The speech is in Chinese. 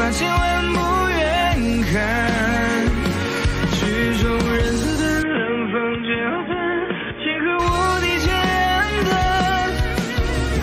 花千万。